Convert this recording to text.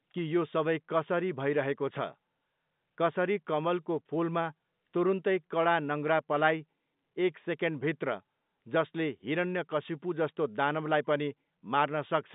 कि यो सबै कसरी भइरहेको छ, कसरी कमलको फुलमा तुरुन्तै कडा नङ्ग्रा पलाइ एक सेकेन्डभित्र जसले हिरन्यकशिपु जस्तो दानवलाई पनि मार्न सक्छ।